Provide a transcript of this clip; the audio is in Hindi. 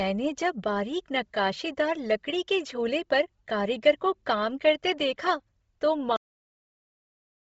मैंने जब बारीक नक्काशीदार लकड़ी के झूले पर कारीगर को काम करते देखा, तो मानो